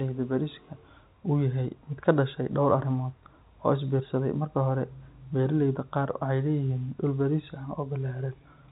bariska uu yahay mid ka dhashay dhowr arrimood oo is biirsaday. Marka hore, beeraleyda qaar waxay leeyihiin dhul baris ah oo ballaaran